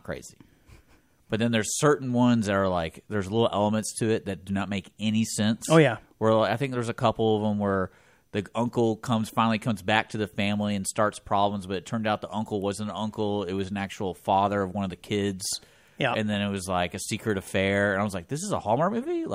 crazy, but then there's certain ones that are like there's little elements to it that do not make any sense. Oh yeah, where like, I think there's a couple of them where the uncle comes finally comes back to the family and starts problems, but it turned out the uncle wasn't an uncle; it was an actual father of one of the kids. Yeah, and then it was like a secret affair, and I was like, this is a Hallmark movie,